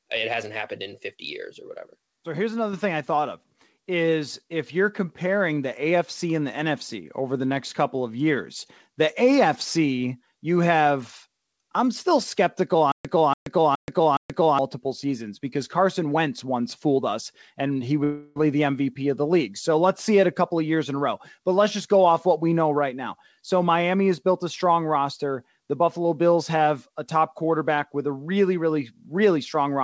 it hasn't happened in 50 years or whatever. So here's another thing I thought of is if you're comparing the AFC and the NFC over the next couple of years, the AFC you have I'm still skeptical on multiple seasons because Carson Wentz once fooled us and he was nearly the MVP of the league. So let's see it a couple of years in a row. But let's just go off what we know right now. So Miami has built a strong roster. The Buffalo Bills have a top quarterback with a really, really, really strong